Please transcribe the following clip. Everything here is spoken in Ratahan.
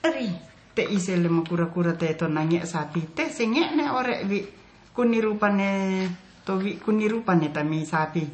eri teise lemokure-kure te'to nange sapi te'senggene ore'wi kunirupane kowi tu'wirupane tameisapi